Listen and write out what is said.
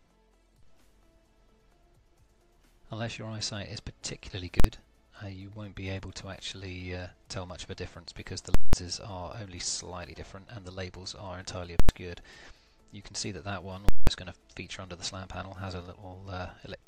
unless your eyesight is particularly good, uh, you won't be able to actually uh, tell much of a difference because the lenses are only slightly different and the labels are entirely obscured. You can see that that one, it's going to feature under the slam panel, has a little uh,